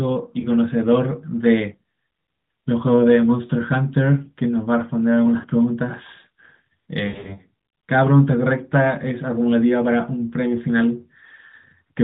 y conocedor de los juegos de Monster Hunter que nos va a responder algunas preguntas. Eh, cada pregunta correcta es acumulativa para un premio final que